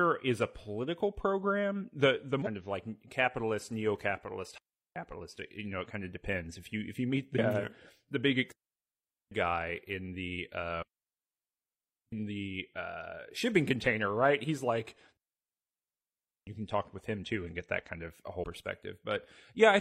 is a political program the the kind of like capitalist neo-capitalist hyper-capitalist you know it kind of depends if you if you meet uh, the big guy in the um in the uh, shipping container right he's like you can talk with him too and get that kind of a whole perspective but yeah i